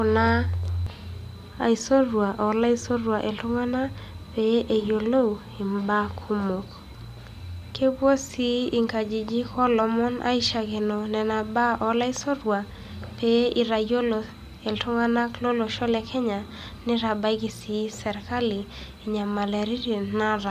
kuna aisotuak olaisotuak iltung'anak pee eyiolou imbaa kumok. Kepuo sii inkajijik oolomon aishakenoo nena baa oolaisotuak pee eitayiolo iltung'anak lolosho le kenya neitabaiki sii serkali inyamalairitin naata